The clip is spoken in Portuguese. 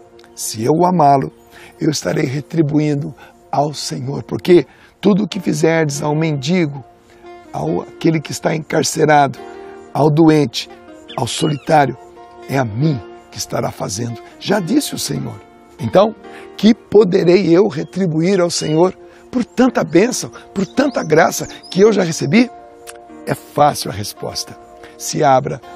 se eu amá-lo, eu estarei retribuindo ao Senhor, porque tudo o que fizerdes ao mendigo, ao aquele que está encarcerado, ao doente, ao solitário, é a mim que estará fazendo. Já disse o Senhor. Então, que poderei eu retribuir ao Senhor por tanta bênção, por tanta graça que eu já recebi? É fácil a resposta. Se abra